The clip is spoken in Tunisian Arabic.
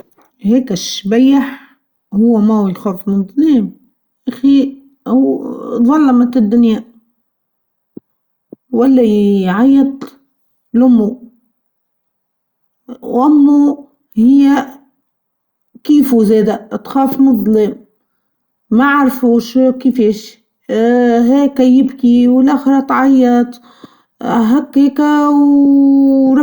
هيك الشبيح هو ما يخاف من الضلام ياخي ضلمت الدنيا ولا يعيط لأمه و أمه هى كيفو زاده تخاف من الظلام ماعرفوش كيفاش هاكا يبكي و الأخره تعيط هاكيكه و